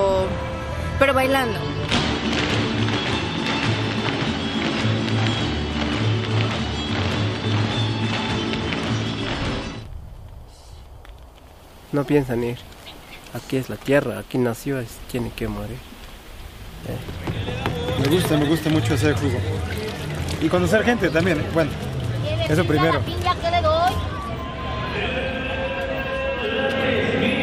pero bailando. No piensan ir. Aquí es la tierra, aquí nació, tiene que morir. Me gusta, me gusta mucho hacer jugo. Y conocer gente también, bueno. Eso primero.